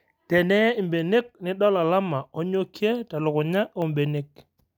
Teneye ebenek nidol olama onyokie telukunya oo mbenek